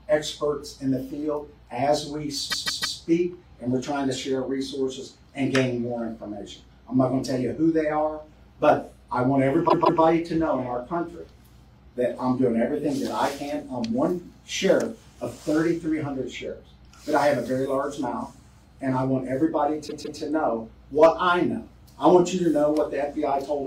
experts in the field as we speak, and we're trying to share resources and gain more information. I'm not going to tell you who they are, but I want everybody to know in our country that I'm doing everything that I can. I'm one sheriff of 3,300 sheriffs, but I have a very large mouth, and I want everybody to know what I know. I want you to know what the FBI told